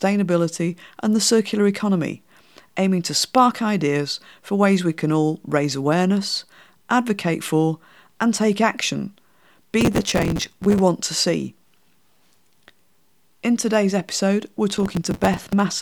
sustainability and the circular economy, aiming to spark ideas for ways we can all raise awareness, advocate for, and take action, be the change we want to see. In today's episode, we're talking to Beth Massa,